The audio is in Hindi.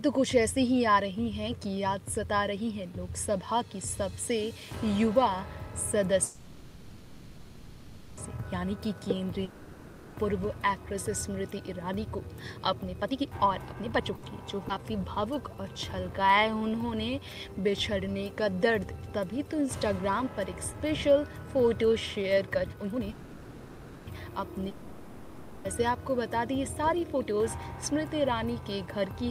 तो कुछ ऐसी ही आ रही हैं कि याद सता रही हैं लोकसभा की सबसे युवा सदस्य यानी कि केंद्रीय पूर्व एक्ट्रेस स्मृति ईरानी को अपने पति की और अपने बच्चों की जो काफ़ी भावुक और छलकाए उन्होंने बिछड़ने का दर्द तभी तो इंस्टाग्राम पर एक स्पेशल फ़ोटो शेयर कर उन्होंने अपनी वैसे आपको बता दें ये सारी फ़ोटोज़ स्मृति ईरानी के घर की